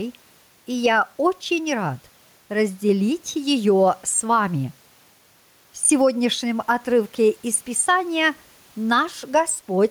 и я очень рад разделить ее с вами. В сегодняшнем отрывке из Писания наш Господь